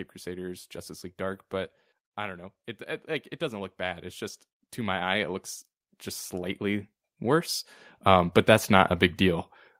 Caped Crusaders, Justice League Dark, but I don't know. It, it, like it doesn't look bad. It's just to my eye, it looks just slightly worse. Um, but that's not a big deal.